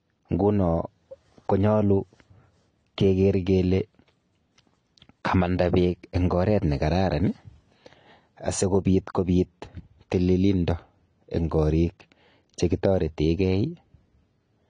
Nguno konyalu keger kele kanda beek eng oret ne kararan asigopit kopit tililindo en korik chekitoretegei